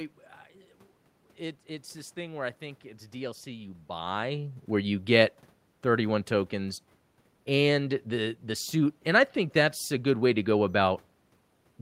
uh, it it's this thing where I think it's DLC you buy where you get 31 tokens and the the suit, and I think that's a good way to go about